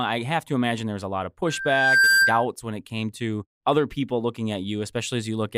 I have to imagine there was a lot of pushback and doubts when it came to other people looking at you, especially as you look